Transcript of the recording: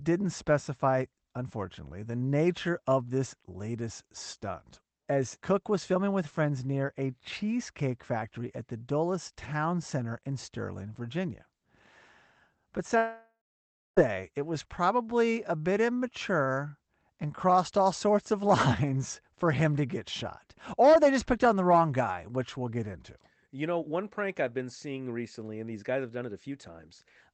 didn't specify, unfortunately, the nature of this latest stunt. As Cook was filming with friends near a cheesecake factory at the Dulles Town Center in Sterling, Virginia. But Sal, say it was probably a bit immature and crossed all sorts of lines for him to get shot. Or they just picked on the wrong guy, which we'll get into. You know, one prank I've been seeing recently, and these guys have done it a few times.